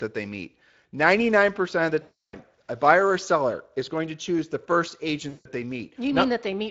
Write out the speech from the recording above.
that they meet. 99% of the a buyer or seller is going to choose the first agent that they meet. You not, mean that they meet